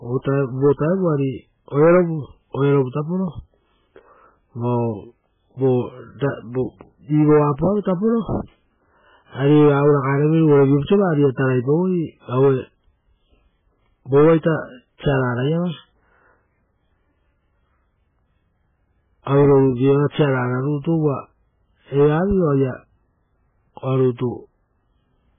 ora vo vutao ari oearovu taporo ari eva ouragarevere uvare osia vari-ia tarai pauei voyaita siarara iava, auero rutu siara raiava. Uva eva vi oa rutupa